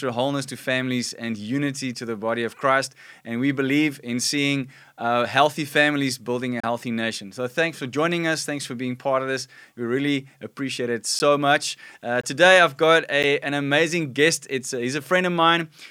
wholeness to families and unity to the body of Christ. And we believe in seeing uh, healthy families building a healthy nation. So thanks for joining us. Thanks for being part of this. We really appreciate it so much. Uh, today I've got a, an amazing guest. It's a, he's a friend of mine.